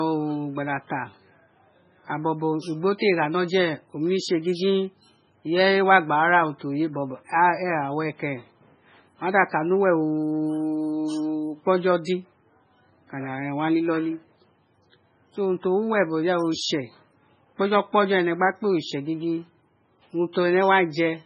iyonghon gba da ta irabobo ogho té gha ni ojo ren né mi sé gingin iréyé wa gba ra urun ti oyé bobo éè gha were kere aghan da kani uwe o gbo jọ din aghan ka da rẹn wa ni inoli so urun ti o wu wo bo awe oritse kpojo kpojo owun ene gba kpé oritse gingin urun ti ene wa je